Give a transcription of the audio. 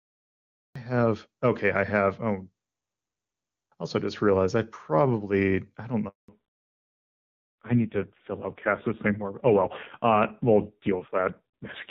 have? Okay, I have. Oh, also just realized I probably I don't know. I need to fill out Cass's thing more. Oh well, uh, we'll deal with that as we